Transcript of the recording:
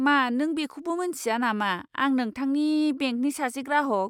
मा नों बेखौबो मिन्थिया नामा आं नोंथांनि बेंकनि सासे ग्राहक?